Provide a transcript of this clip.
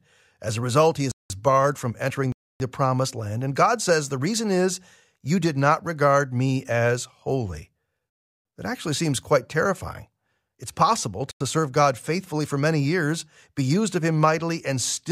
As a result, he is barred from entering the promised land. And God says, The reason is you did not regard me as holy. That actually seems quite terrifying. It's possible to serve God faithfully for many years, be used of Him mightily, and still